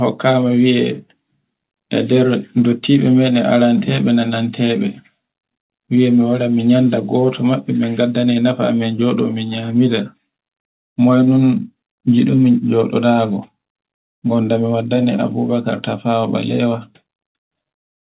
hikka ma wie e nder dottibe meden aren tebe nentebe mi wiya mi wara min nyamda a goto maɓɓe mi gadda ne nefan min joɗo min nyamira moynun njudumin joɗa, gonda mi waddane Abubakar Tafawa Balewa.